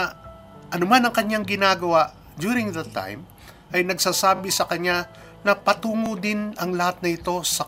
anuman ang kanyang ginagawa during that time ay nagsasabi sa kanya na patungo din ang lahat na ito sa